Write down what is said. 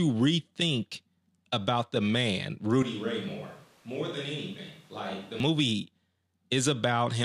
you rethink about the man, Rudy Ray Moore, more than anything. Like the movie is about